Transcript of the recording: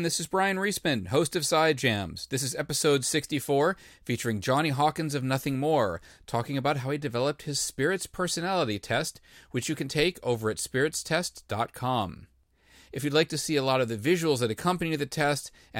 This is Brian Reisman, host of Side Jams. This is episode 64, featuring Jonny Hawkins of Nothing More, talking about how he developed his Spirits personality test, which you can take over at spiritstest.com. If you'd like to see a lot of the visuals that accompany the test and